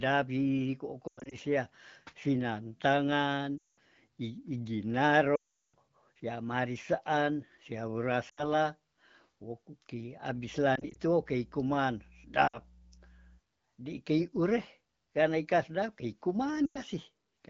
sedap hi ko- ko nisea sinantangan, ih iginaro, sia marisean, sia worasalah woku ki abis lani tuokei kuman sedap, di kei ureh kanaika sedap ikuman kasih